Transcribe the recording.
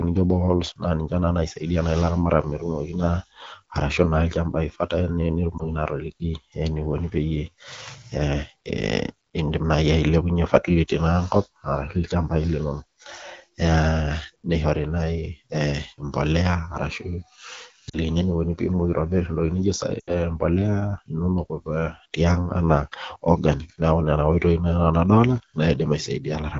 naa ninche naaji naisaidia laramatak ,ashu ilchampai naa fertile peyie indim naaji ailepunyie fertility enkop olchampa lino. Nishori naaji embolea ashu nelikini eniko pee eitobir entoki naijo embolea inonok tiang ena organ naa Nena tokiting nanu adolita naidim aisaidia